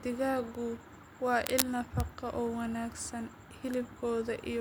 digaaggu waa il nafaqo oo wanaagsan hilibkooda iyo